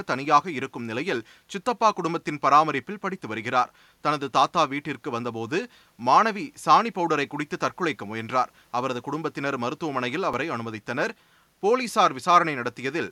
தனியாக இருக்கும் நிலையில் சித்தப்பா குடும்பத்தின் பராமரிப்பில் படித்து வருகிறார் தனது தாத்தா வீட்டிற்கு வந்தபோது மாணவி சாணி பவுடரை குடித்து தற்கொலைக்க முயன்றார் அவரது குடும்பத்தினர் மருத்துவமனையில் அவரை அனுமதித்தனர் போலீசார் விசாரணை நடத்தியதில்